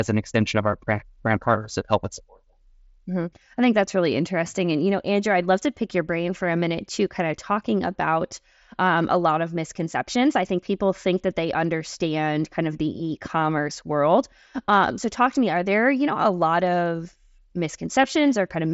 an extension of our brand partners that help us support. Mm-hmm. I think that's really interesting. And, you know, Andrew, I'd love to pick your brain for a minute too, kind of talking about um, a lot of misconceptions. I think people think that they understand kind of the e-commerce world. Um, so talk to me. Are there you know a lot of misconceptions or kind of